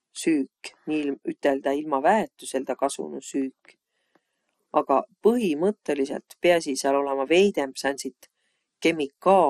süük, niiüteldäq ilma väetüseldäq kasunuq süük, agaq põhimõttõlisõlt piäsiq sääl olõma veidemb sääntsit kemikaalõ,